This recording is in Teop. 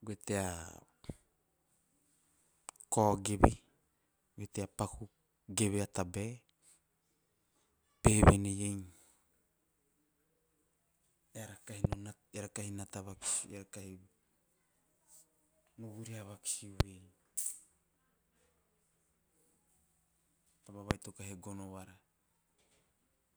Goe ta kao geve, goe tea paku geve a tabae upehe vene iei eara kahi- eara kahi nata vakis- eara kahi vuriha vakis ve a taba vai to kahi gono vara